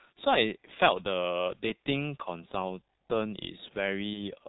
so I felt the dating consultant is very